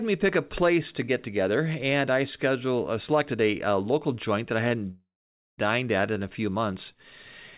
me pick a place to get together, and I scheduled, uh, selected a, a uh, local joint that I hadn't dined at in a few months